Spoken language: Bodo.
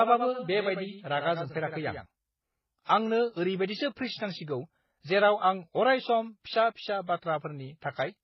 मालाबाबो बे बायदि रागा जोंफेराखै आं! आंनो ओरैबायदिसो फ्रिज नांसिगौ जेराव आं अराय-सम फिसा-फिसा बाथ्राफोरनि थाखाय